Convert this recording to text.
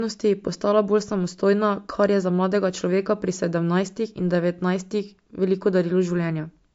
osebnosti, postala bolj samostojna, kar je za mladega človeka pri sedemnajstih in devetnajstih veliko darilo življenja.